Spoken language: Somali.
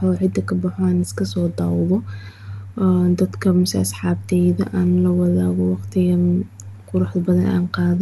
iskasidahoo AA dadkabamah asxabteyda waqdika quraxda bathan AA